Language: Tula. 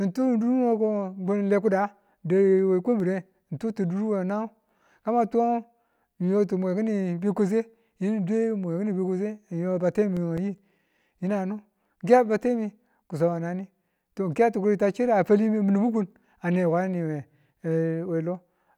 n tumin durno ko ngo n lekuda ng da a kwanbire n tutu duru we nang, ka ma tutung ng yoti mwe kini be kwase yinu ng dwe mwe ki̱nin bekwase ng yo ba temi we yi, yino a no di̱ya batemi ki̱swaba nani to ng ki̱ya tukuritu a chir a fali ma̱n mi̱mukun a ne wukani we a lo